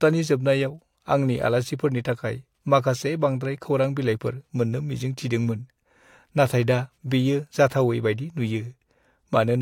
सप्तानि जोबनायाव आंनि आलासिफोरनि थाखाय माखासे बांद्राय खौरां बिलाइफोर मोन्नो मिजिं थिदोंमोन, नाथाय दा बेयो जाथावै बायदि नुयो, मानोना